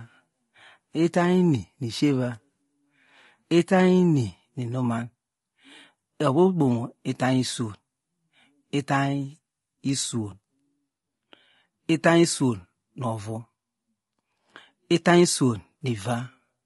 itany ini nu ishieva itany ini nu inuman oru omo mu itany iswon itany iswon itany iswon novu itany iswon nu iva